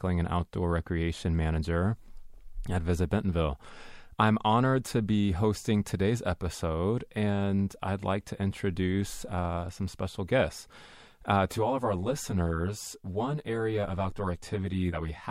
and Outdoor Recreation Manager at Visit Bentonville. I'm honored to be hosting today's episode, and I'd like to introduce uh, some special guests. Uh, to all of our listeners, one area of outdoor activity that we